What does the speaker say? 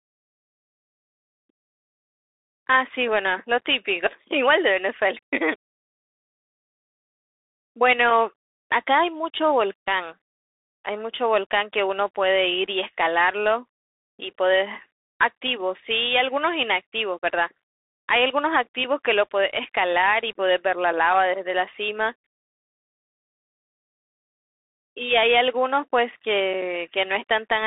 Ah, sí, bueno, lo típico, igual de Venezuela. Bueno, acá hay mucho volcán, hay mucho volcán que uno puede ir y escalarlo y puedes, activos, sí, y algunos inactivos, ¿verdad? Hay algunos activos que lo puedes escalar y puedes ver la lava desde la cima. Y hay algunos pues que, que no están tan